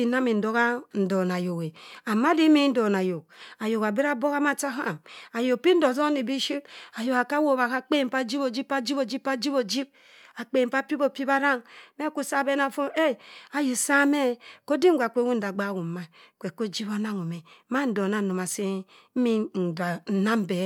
nnami ntoha ndona ayok eh. And madi immi ndora ayok. ayok obora abogha macha ham. Ayok pa inso-soni biiship. ayok aka wobha gha akpen pa jibko ojib, pa jibho ojib, pa jibho ojib. Akpen pa apibho pib arang. Me kwa beh na fọn obi eh ayi sam e. Khe odik nwa kwe ewondo agbaghum mma kwe wo ojib onanghum e. Mando ndona simi nnang be